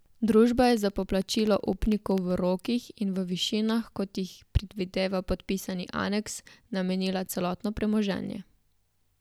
Družba je za poplačilo upnikov v rokih in v višinah, kot jih predvideva podpisani aneks, namenila celotno premoženje.